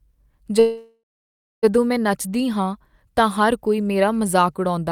ਜਦੋਂ ਮੈਂ ਨੱਚਦੀ ਹਾਂ ਤਾਂ ਹਰ ਕੋਈ ਮੇਰਾ ਮਜ਼ਾਕ ਉਡਾਉਦਾ